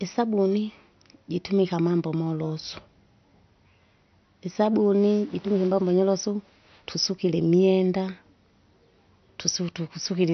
isabuni, jitumika amambo molosu, isabuni jitumika imbombo nyolosu tusukile imyenda, tusu- tukusukila